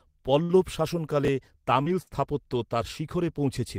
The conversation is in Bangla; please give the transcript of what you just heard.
পল্লব শাসনকালে তামিল স্থাপত্য তার শিখরে পৌঁছেছিল।